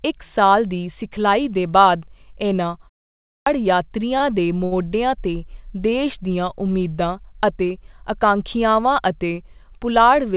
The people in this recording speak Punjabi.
ਇੱਕ ਸਾਲ ਦੀ ਸਿਖਲਾਈ ਦੇ ਬਾਅਦ, ਇਨ੍ਹਾਂ ਯਾਤਰੀਆਂ ਦੇ ਮੋਢਿਆਂ ਤੇ ਦੇਸ਼ ਦੀਆਂ ਉਮੀਦਾਂ ਅਤੇ ਅਕਾਂਖਿਆਵਾਂ ਅਤੇ ਪੁਲਾੜ